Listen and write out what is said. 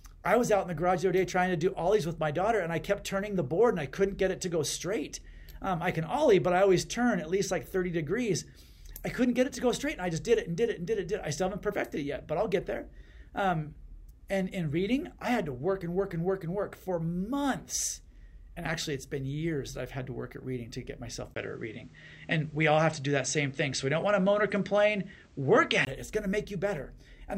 I was out in the garage the other day trying to do ollies with my daughter, and I kept turning the board and I couldn't get it to go straight. Um, I can ollie, but I always turn at least like 30 degrees. I couldn't get it to go straight, and I just did it and did it and did it. And did it. I still haven't perfected it yet, but I'll get there. Um, and in reading, I had to work and work and work and work for months and actually, it's been years that I've had to work at reading to get myself better at reading. And we all have to do that same thing. So we don't want to moan or complain. Work at it, it's going to make you better. And